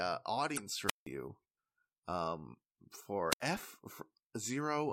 uh, audience review. Um, for F zero